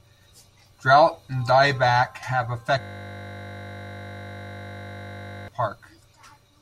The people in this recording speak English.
Drought and dieback have affected park.